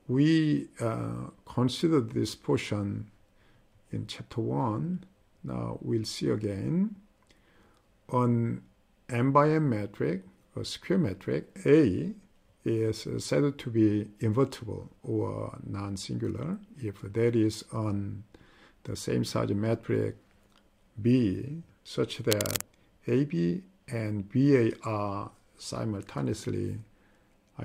We uh, considered this portion in chapter 1. Now we'll see again on m by m matrix, a square matrix, A is said to be invertible or non-singular if that is on the same size matrix B such that AB and BA are simultaneously